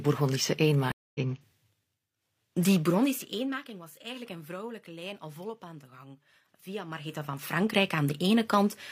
Bourgondische eenmaking? Die Bourgondische eenmaking was eigenlijk een vrouwelijke lijn al volop aan de gang. Via Margaretha van Frankrijk aan de ene kant